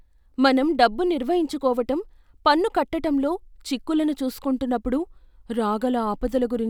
మనం డబ్బు నిర్వహించుకోవటం, పన్నుకట్టటంలో చిక్కులను చూసుకుంటున్నప్పుడు రాగల ఆపదల